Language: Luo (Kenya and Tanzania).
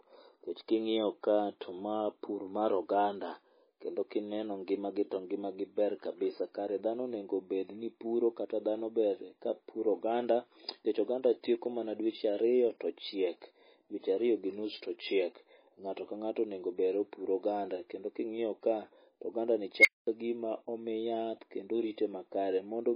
Nikech king'iyo ka to ma pur mar oganda. Kendo kineno ngima gi to ngima gi ber kabisa. Kare dhano onego bed ni puro kata dhano ber ka puro oganda nikech oganda tieko mana dweche ariyo to ochiek. Dweche ariyo gi nus to ochiek. Ng'ato ka ng'ato onengo ber opur oganda kendo king'iyo ka oganda ni kagima omi yath kendo orite makare. Mondo